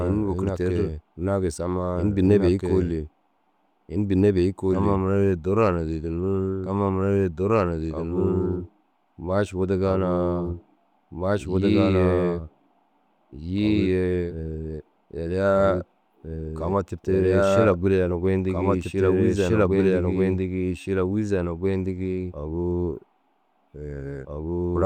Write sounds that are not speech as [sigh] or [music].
ini wôki teru ammaa nagis ammaa iŋa kege ini bênne bêi kôoli. Ammaa mura ra durra na didinii agu maaši wudugaa na yii ye agu [hesitation] yaliyaa kaama tûrtere šila gûleyaa na goyindigi šila wûzaa na goyindigii agu